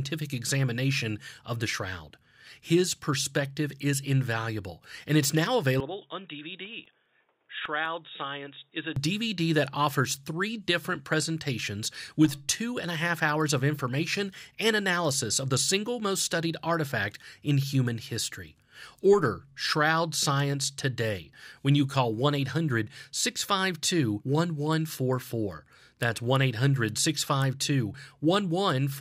examination of the Shroud. His perspective is invaluable, and it's now available on DVD. Shroud Science is a DVD that offers three different presentations with two and a half hours of information and analysis of the single most studied artifact in human history. Order Shroud Science today when you call 1 800 652 1144. That's 1 800 652 1144.